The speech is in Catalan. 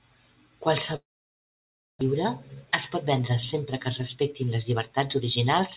Qualsevol lliure es pot vendre sempre que es respectin les llibertats originals